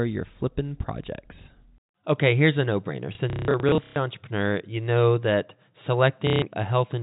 your flipping projects. Okay, here's a no brainer. Since you're a real estate entrepreneur, you know that selecting a health